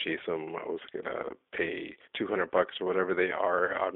chase them. I was going to pay 200 bucks or whatever they are on